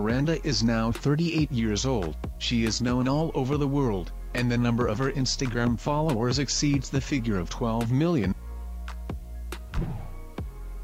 Miranda is now 38 years old, she is known all over the world, and the number of her Instagram followers exceeds the figure of 12 million.